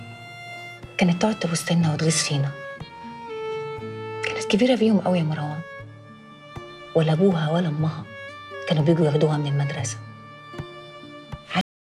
كانت تقعد تبص لنا وتغيظ فينا كانت كبيره بيهم قوي يا مروان ولا ابوها ولا امها كانوا بيجوا ياخدوها من المدرسه